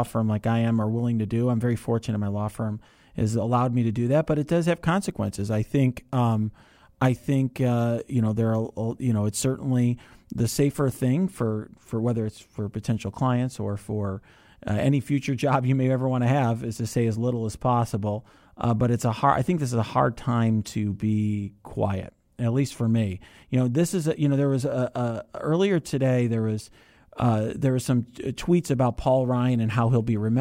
firm like I am, are willing to do. I'm very fortunate; my law firm has allowed me to do that, but it does have consequences. I think. Um, I think uh, you know there are uh, you know it's certainly the safer thing for for whether it's for potential clients or for uh, any future job you may ever want to have is to say as little as possible. Uh, but it's a hard. I think this is a hard time to be quiet, at least for me. You know, this is a, you know there was a, a earlier today there was uh, there are some t- uh, tweets about Paul Ryan and how he'll be